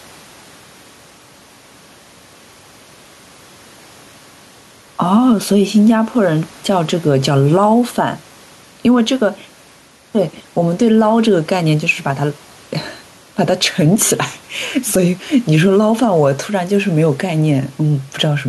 哦，所以新加坡人叫这个叫捞饭，因为这个，对，我们对捞这个概念就是把它 把它盛起来，所以你说捞饭，我突然就是没有概念，嗯，不知道什